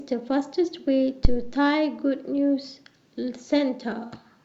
The fastest Way to Thai Good News Centre